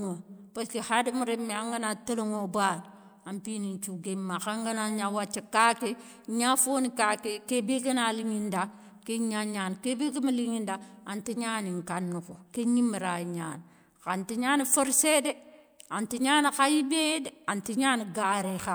Paski hadama rémé angana toloŋo bané, anpini nthiou guéma khangana gna wathia kaké, gna foni kaké kébé gana liŋinda, ké gna gnana, ké bé gama liŋinda anta gnani nka nokho. Ké gnimé raya gnana, khanta gnana forssé dé, anta gnana haybéyé dé, anta gana garé kha